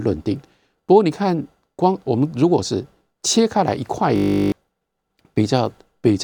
论定。不过你看，光我们如果是切开来一块一比较比